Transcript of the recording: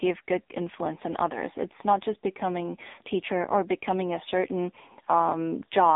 give good influence on others. It's not just becoming teacher or becoming a certain um, job